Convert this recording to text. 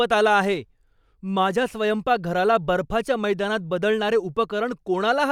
आला आहे. माझ्या स्वयंपाकघराला बर्फाच्या मैदानात बदलणारे उपकरण कोणाला